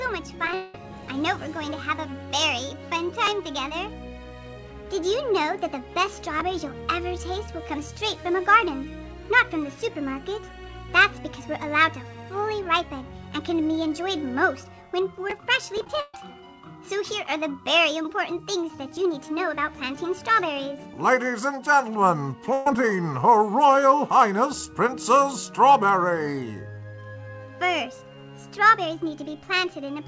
so much fun. I know we're going to have a very fun time together. Did you know that the best strawberries you'll ever taste will come straight from a garden, not from the supermarket? That's because we're allowed to fully ripen and can be enjoyed most when we're freshly picked. So here are the very important things that you need to know about planting strawberries. Ladies and gentlemen, planting Her Royal Highness Princess Strawberry. First, strawberries need to be planted in a